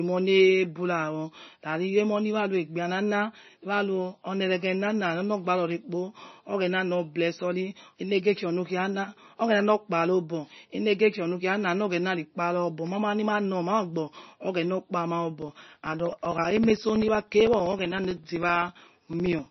yeremohnebuya rari enemoh ni wa̱ ru̱ onie̱renana oya̱ nor gbarone ogbeha nor bless or ri enege khi or nor khiana oghena nor kpara o̱ obor e̱negeh khia or nor khia na nor oghena ri̱ kpara obor ma̱ ma̱ ni ma̱ nov ma orgor oghena or kpamaobor and o̱ emeso ni wa ke̱ wo oghena nor zewa̱ mieo̱